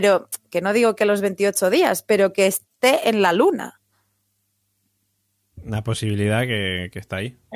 pero que no digo que los 28 días, pero que esté en la luna. Una posibilidad que, está ahí.